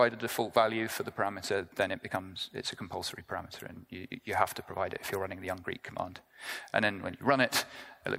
a default value for the parameter, then it becomes, it's a compulsory parameter, and you, you have to provide it if you're running the ungreet command. And then when you run it, it